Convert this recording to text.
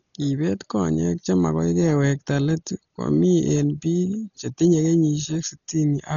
Kebeet konyeck che magoi kewekta let koo mii eng biik che tinyee kenyishek sitini